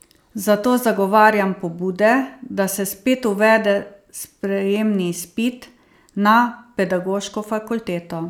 Zato zagovarjam pobude, da se spet uvede sprejemni izpit na pedagoško fakulteto.